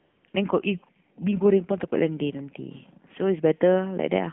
then got i~ mi goreng takut lendeh nanti so is better like that ah